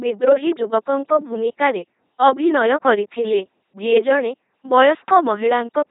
ବିଦ୍ରୋହୀ ଯୁବକଙ୍କ ଭୂମିକାରେ ଅଭିନୟ କରିଥିଲେ, ଯିଏ ଜଣେ ବୟସ୍କ ମହିଳାଙ୍କ